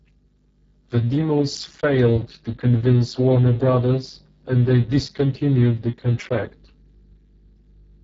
The demos failed to convince Warner Brothers, and they discontinued the contract.